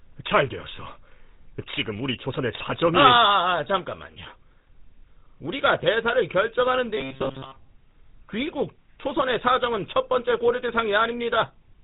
잘 되었어. 지금 우리 조선의 사정이... 아, 아, 아 잠깐만요. 우리가 대사를 결정하는 데 있어서 귀국 조선의 사정은 첫 번째 고려 대상이 아닙니다.